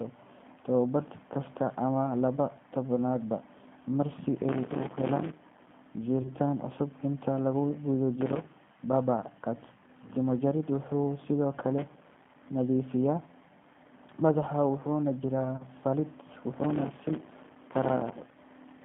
shops toddobaad kasta ama laba toddobaadba mar si ay u helaan jaritaan cusub. Inta lagu guda jiro barber cut, timo-jarku wuxuu sidoo kale nadiifiyaa madaxa, wuxuu mariyaa saliid, wuxuuna siin karaa